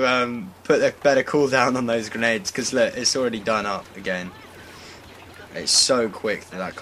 um, put a better cooldown on those grenades because look, it's already done up again. It's so quick that that